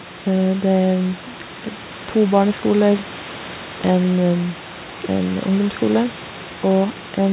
Det er to barneskoler, en en ungdomsskole, og en